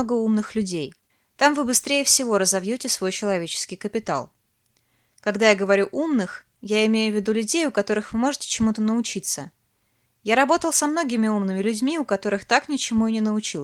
умных людей – там вы быстрее всего разовьете свой человеческий капитал. Когда я говорю «умных», я имею в виду людей, у которых вы можете чему-то научиться. Я работал со многими умными людьми, у которых так ничему и не научился.